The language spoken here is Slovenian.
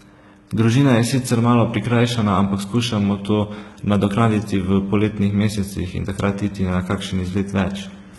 Družina je sicer malo prikrajšana, ampak skušamo to nadoknaditi v poletnih mesecih in takrat iti na kakšen izlet več.